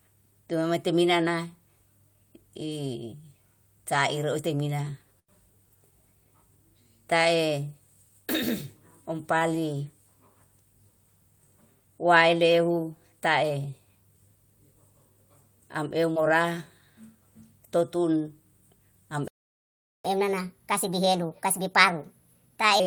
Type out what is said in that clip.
tue metemina na i saire oitemina tae ompali waelehu tae amemora totun ameunana kasibi helu, kasbi paru. Tae